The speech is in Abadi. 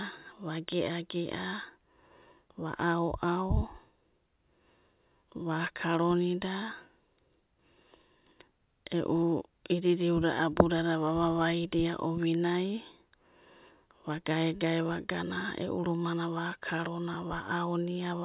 va gea'gea va ao'ao, va'akaronida, e'u idi'diuda abudada vavavaida ovinai, va'gae'gae vagana e'u rumana va akaronia, va aonia,